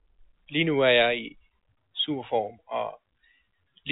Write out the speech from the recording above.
Lige nu er jeg i superform, og lige